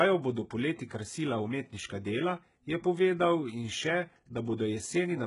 bodo poleti krasila umetniška dela, je povedal in še, da bodo jeseni